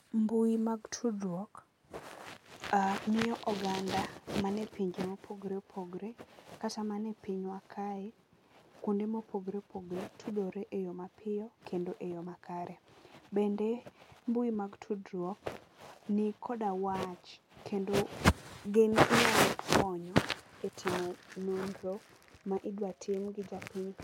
Mbui mag tudruok miyo oganda manie pinje mopogore opogore kata mani e pinywa kae kuonde mopogore opogore tudore e yo mapiyo kendo e yo makare. Bende mbui mag tudruok ni koda wach kendo gi ginyalo konyo e timo nonro ma idwa tim gi japiny